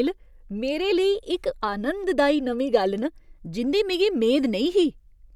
मेरे लेई इक आनंददाई नमीं गल्ल न जिं'दी मिगी मेद नेईं ही।